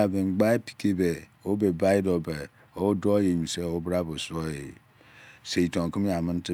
begba eyerin be odou eyimini se obraduo suo eh sei ton keme ya amene